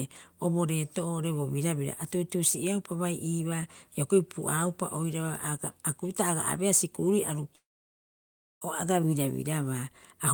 o bo reeto'oo bo birabira. A tuutuusi'eaupa bai iibaa hioko'i pu'aaupa oiraba aga akukupita aga abeea sikuurui aru o aga birabirabaa, a